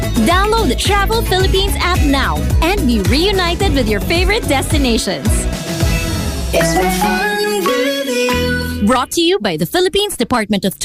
Download the Travel Philippines app now and be reunited with your favorite destinations. It's fun with you. Brought to you by the Philippines Department of